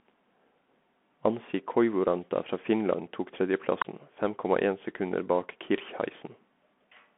Anssi Koivuranta fra Finland tok tredjeplassen , 5,1 sekunder bak Kircheisen.